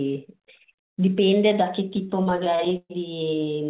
Dipende da che tipo magari di